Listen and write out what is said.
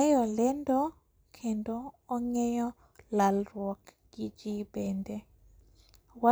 lendo, kendo ong'eyo lalruok gi jii bende.